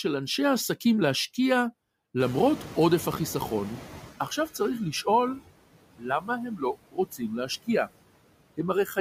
של אנשי העסקים להשקיע למרות עודף החיסכון. עכשיו צריך לשאול, למה הם לא רוצים להשקיע? הם הרי